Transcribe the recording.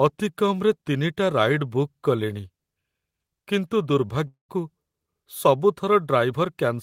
ଅତି କମ୍‌ରେ ୩ଟା ରାଇଡ୍‌ ବୁକ୍ କଲିଣି, କିନ୍ତୁ, ଦୁର୍ଭାଗ୍ୟକୁ ସବୁ ଥର ଡ୍ରାଇଭର୍‌‌‌